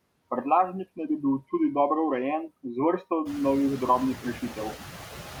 Prtljažnik naj bi bil tudi dobro urejen, z vrsto novih drobnih rešitev.